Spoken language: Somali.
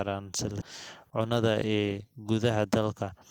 silsiladda cunnada ee gudaha dalka,